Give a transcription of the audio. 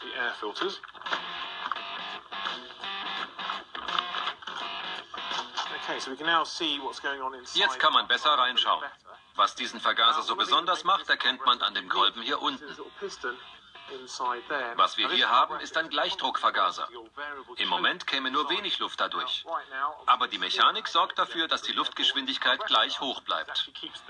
Jetzt kann man besser reinschauen. Was diesen Vergaser so besonders macht, erkennt man an dem Kolben hier unten. Was wir hier haben, ist ein Gleichdruckvergaser. Im Moment käme nur wenig Luft dadurch. Aber die Mechanik sorgt dafür, dass die Luftgeschwindigkeit gleich hoch bleibt.